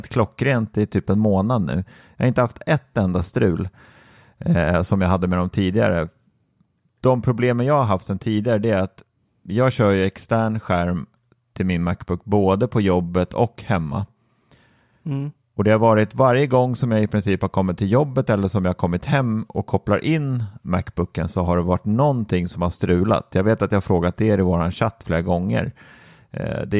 klockrent i typ en månad nu. Jag har inte haft ett enda strul eh, som jag hade med dem tidigare. De problemen jag har haft sedan tidigare det är att jag kör ju extern skärm till min Macbook både på jobbet och hemma. Mm. Och det har varit varje gång som jag i princip har kommit till jobbet eller som jag har kommit hem och kopplar in Macbooken så har det varit någonting som har strulat. Jag vet att jag har frågat er i vår chatt flera gånger. Eh, det